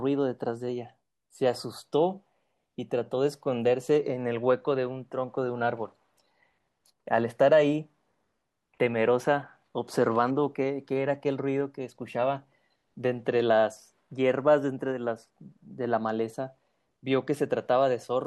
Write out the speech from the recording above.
ruido detrás de ella. Se asustó y trató de esconderse en el hueco de un tronco de un árbol. Al estar ahí, temerosa, observando qué, qué era aquel ruido que escuchaba de entre las hierbas, de entre las, de la maleza, vio que se trataba de zorro